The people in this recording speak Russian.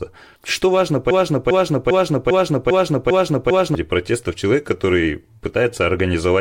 Что важно ходе протестов человек, который пытается организовать